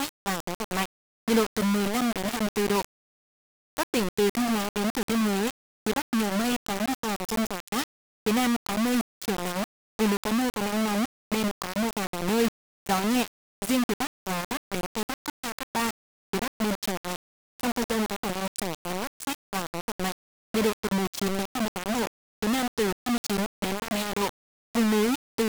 xét và gió giật mạnh, nhiệt độ từ 15 đến 24 độ. Các tỉnh từ Thanh Hóa đến Thừa Thiên Huế, phía Bắc nhiều mây, có mưa rào và rông rải rác, phía Nam có mây, chiều nắng, vùng núi có nơi có nắng nóng, đêm có mưa rào vài nơi, gió nhẹ, riêng phía Bắc gió Bắc đến Tây Bắc cấp 2, cấp 3, phía Bắc đêm trời lạnh, trong cơn rông có khả năng xảy ra lốc xét và gió giật mạnh, nhiệt độ từ 19 đến 28 độ, phía Nam từ 29 đến 32 độ, vùng núi từ